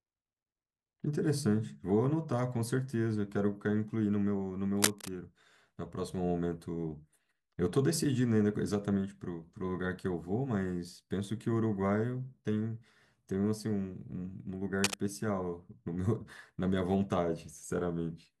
Interessante. Vou anotar, com certeza. Quero quero incluir no meu, no meu roteiro. No próximo momento. Eu tô decidindo ainda exatamente pro, pro lugar que eu vou, mas penso que o Uruguai tem, tem assim, um, um um lugar especial no meu, na minha vontade, sinceramente.